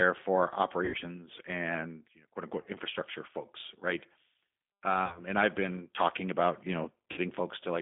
for operations and you know, quote unquote infrastructure folks, right? Um, and I've been talking about you know getting folks to like